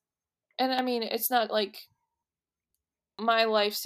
and I mean, it's not like my life